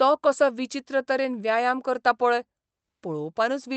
तो कसो विचित्र तरेन व्यायाम करता पळय, पळोवपानूच